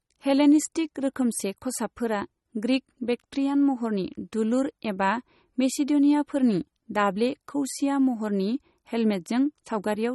Hellenistic रोखोमसे खसाबफोरा Greek' Bactrian महरनि दुलुर एबा मेसिड'नियानफोरनि दाब्ले कौसिया महरनि हेल्मेटजों सावगारियाव